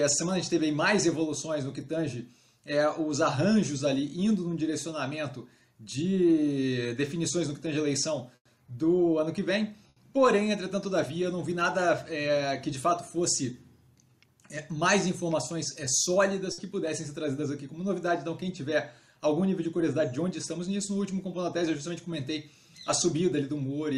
essa semana a gente teve mais evoluções no que tange é, os arranjos ali indo num direcionamento de definições no que tange eleição do ano que vem. Porém, entretanto, todavia, eu não vi nada é, que de fato fosse é, mais informações é, sólidas que pudessem ser trazidas aqui como novidade. Então, quem tiver algum nível de curiosidade de onde estamos nisso, no último da Tese eu justamente comentei a subida ali do Moro e